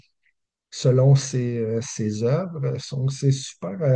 selon ses, euh, ses œuvres. Donc, C'est super euh,